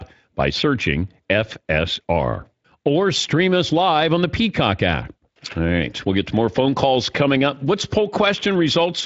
by searching FSR. Or stream us live on the Peacock app. All right, we'll get to more phone calls coming up. What's poll question results